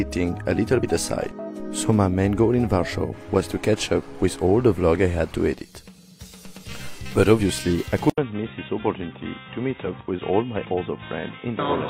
editing a little bit aside, so my main goal in Warsaw was to catch up with all the vlog I had to edit. But obviously, I couldn't miss this opportunity to meet up with all my other friends in Poland.